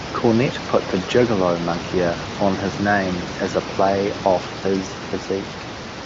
Cornette put the "Gigolo" moniker on his name as a play off his physique.